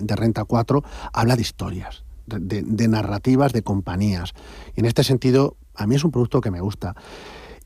Renta 4 habla de historias, de, narrativas de compañías. Y en este sentido, a mí es un producto que me gusta.